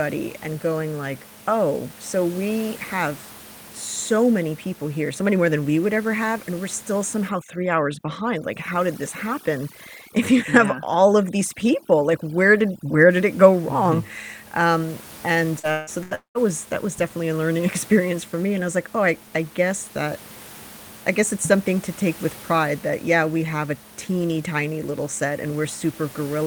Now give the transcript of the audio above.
everybody and going like, oh, so we have so many people here, so many more than we would ever have, and we're still somehow three hours behind. Like, how did this happen? If you have yeah. all of these people, like, where did where did it go wrong? Mm-hmm. Um, and uh, so that that was that was definitely a learning experience for me and i was like oh i, I guess that i guess it's something to take with pride that yeah we have a teeny tiny little set and we're super guerrilla